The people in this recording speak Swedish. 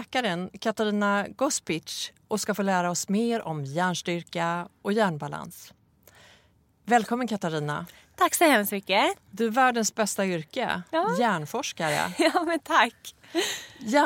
läkaren Katarina Gospic och ska få lära oss mer om hjärnstyrka och hjärnbalans. Välkommen Katarina! Tack så hemskt mycket! Du är världens bästa yrke, ja. hjärnforskare. Ja, men tack! Hjärnan